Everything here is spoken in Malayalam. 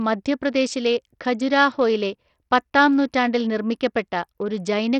മധ്യപ്രദേശിലെ ഖജുരാഹോയിലെ പത്താംനൂറ്റാണ്ടിൽ നിർമ്മിക്കപ്പെട്ട ഒരു